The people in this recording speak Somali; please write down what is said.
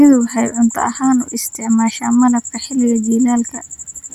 waxay cunto ahaan u isticmaashaa malabka xilliga jiilaalka.